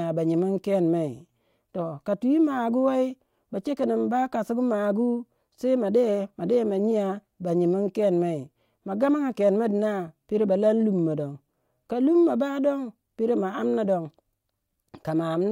ba nyimin kenmei. Ka twi magi wei ba che kin mba kosigu magi sai ma de ma nyiya ba nyimin kenmai. Ma kuraga kenma dina pero ba lan lummo don ka lumo ba don pero ma amna don ka ma amno